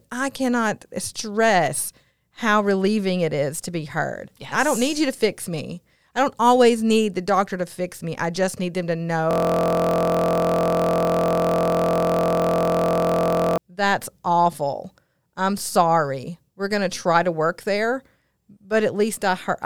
I cannot stress how relieving it is to be heard. Yes. I don't need you to fix me. I don't always need the doctor to fix me. I just need them to know That's awful. I'm sorry. We're going to try to work there, but at least I, heard,